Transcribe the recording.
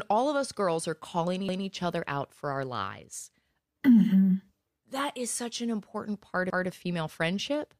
all of us girls are calling each other out for our lies, mm-hmm. that is such an important part of female friendship.